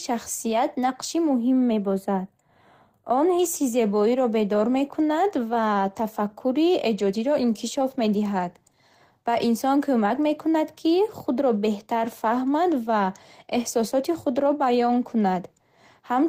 шахсият нақши муҳим мебозад. Он ҳисси зебоиро бедор мекунад ва тафаккури эҷодиро инкишоф медиҳад. Ба инсон кӯмак мекунад, ки худро беҳтар фаҳмад ва эҳсосоти худро баён кунад.